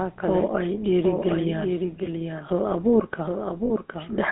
kale oo ay dhiirrigeliyaan hal-abuurka,